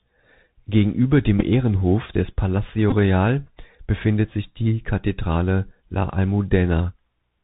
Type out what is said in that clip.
Gegenüber dem Ehrenhof des Palacio Real befindet sich die Kathedrale La Almudena.